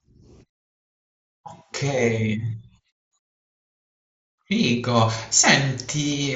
Ok, figo. Senti,